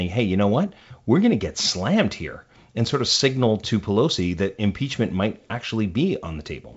hey, you know what? We're going to get slammed here and sort of signal to Pelosi that impeachment might actually be on the table.